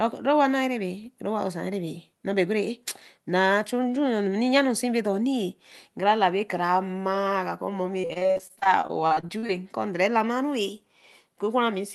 rewa naa ɛɛa wa be aɛa-a rewa usa be aɛ nnor be ogori ae naa chu njuu reya nisi bodini kra labi kia maa ku mummy ɛstter ona juu-ɛh nga ku dori lamii ku kru remi si